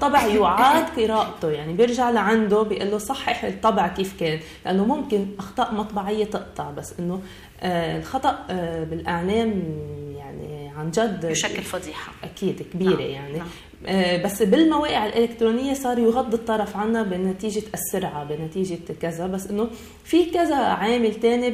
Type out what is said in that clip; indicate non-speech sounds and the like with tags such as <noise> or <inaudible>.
الطبع يعاد <laughs> قراءته يعني بيرجع لعنده بيقول له صحح الطبع كيف كان لانه ممكن اخطاء مطبعيه تقطع بس انه آه الخطا آه بالاعلام يعني عن جد يشكل فضيحه اكيد كبيره نعم. يعني نعم. آه، بس بالمواقع الالكترونيه صار يغض الطرف عنا بنتيجه السرعه بنتيجه كذا بس انه في كذا عامل تاني